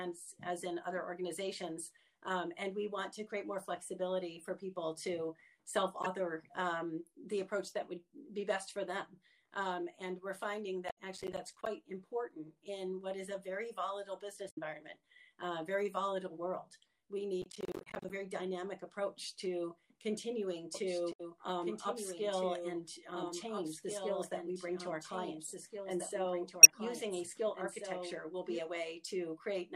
and as in other organizations. Um, and we want to create more flexibility for people to self-author um, the approach that would be best for them. Um, and we're finding actually that's quite important in what is a very volatile business environment, uh, very volatile world. We need to have a very dynamic approach to continuing to um, upskill and um, change the skills that we bring to our clients. And so using a skill architecture will be a way to create